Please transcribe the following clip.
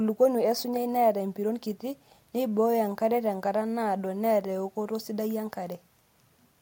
enkulukuoni osunyai neeata empiron kitii, nemeiboyoo enkare tenkata naado, neata eokooto sidai enkare.